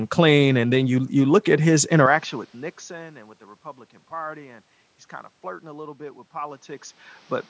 clean and then you you look at his interaction with Nixon and with the Republican Party and he's kind of flirting a little bit with politics but